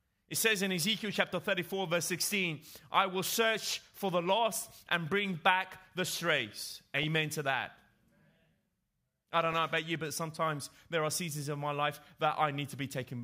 It says in Ezekiel chapter 34, verse 16, I will search for the lost and bring back the strays. Amen to that. I don't know about you, but sometimes there are seasons in my life that I need to be taken